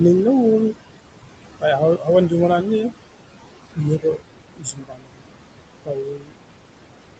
paut toan use panopet ne